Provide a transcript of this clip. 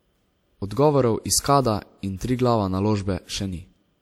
Odgovorov iz Kada in Triglava Naložbe še ni.